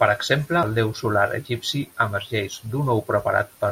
Per exemple el déu solar egipci emergeix d'un ou preparat per